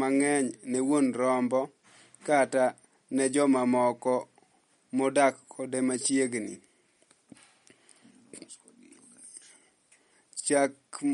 mang'eny ne wuon rombo, kata ne jomamoko modak kode machiegni. Chak